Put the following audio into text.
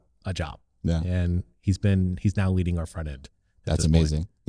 a job?" Yeah. And he's been he's now leading our front end. That's amazing. Point.